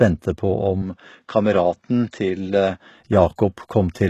spente på om kameraten til Jacob kom